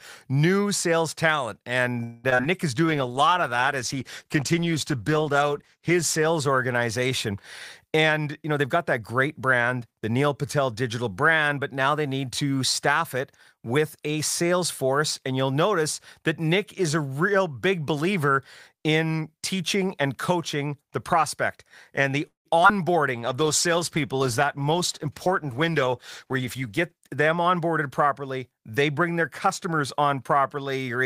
new sales talent. And uh, Nick is doing a lot of that as he continues to build out his sales organization. And, you know, they've got that great brand, the Neil Patel digital brand, but now they need to staff it with a sales force. And you'll notice that Nick is a real big believer in teaching and coaching the prospect. And the onboarding of those salespeople is that most important window where if you get them onboarded properly, they bring their customers on properly, you're